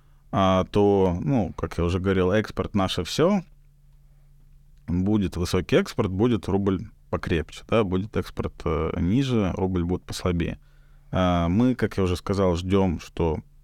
а, то, ну, как я уже говорил, экспорт наше все. Будет высокий экспорт, будет рубль покрепче, да, будет экспорт э, ниже, рубль будет послабее. А, мы, как я уже сказал, ждем, что